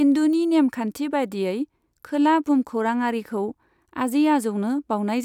हिन्दुनि नेमखान्थि बायदियै, खोला भुमखौराङारिखौ आजै आजौनो बावनाय